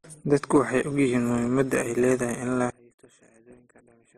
Dadku way ogyihiin muhiimadda ay leedahay in la haysto shahaadooyinka dhimashada.